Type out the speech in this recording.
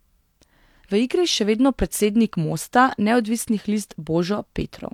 V igri je še vedno predsednik Mosta neodvisnih list Božo Petrov.